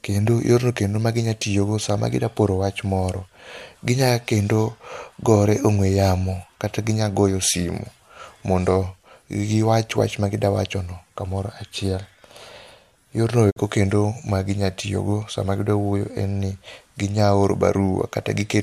Kendo yorno kendo maginyalo tiyogo sama gidwa poro wach moro, ginya kendo gore ong'ue yamo kata ginya goyo simu mondo giwach wach magidwa wachono kamoro achiel. Yorno eko kendo maginya tiyogo sama gidwa wuoyo en ni ginya oro barua, kata giketo